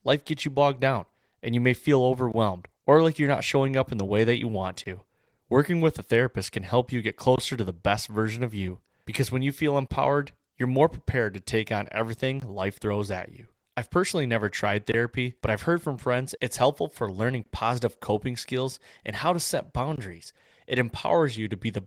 life gets you bogged down and you may feel overwhelmed or like you're not showing up in the way that you want to. Working with a therapist can help you get closer to the best version of you because when you feel empowered, you're more prepared to take on everything life throws at you. I've personally never tried therapy, but I've heard from friends it's helpful for learning positive coping skills and how to set boundaries. It empowers you to be the